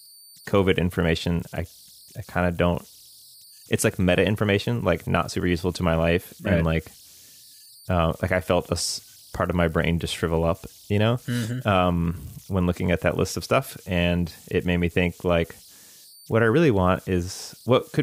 COVID information. I I kind of don't. It's like meta information, like not super useful to my life, right. and like, uh, like I felt a part of my brain just shrivel up, you know. Mm-hmm. Um, when looking at that list of stuff, and it made me think like, what I really want is what could